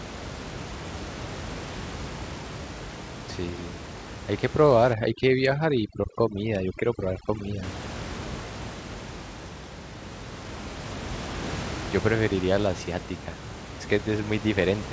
Sí, sí. Hay que probar, hay que viajar y probar comida. Yo quiero probar comida. Yo preferiría la asiática. Es que es muy diferente.